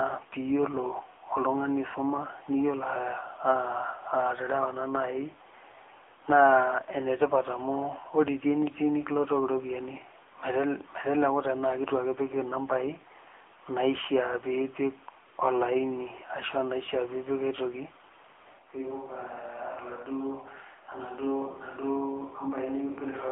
teniyiolo oltung'ani aisuma niyiolo aterewa naa enetipat ore etii enitii nikilotokie eropiani meteleku tenaa keitu epik number naishaa pee epiek olaini ashu naishaa pee epiek aitoki pee epiek ena duo amba nigira airiwaki